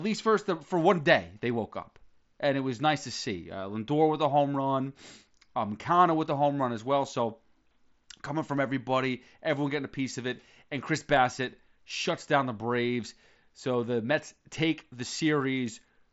least first the, for one day, they woke up, and it was nice to see uh, Lindor with a home run, um, Canha with a home run as well. So coming from everybody, everyone getting a piece of it, and Chris Bassitt shuts down the Braves. So the Mets take the series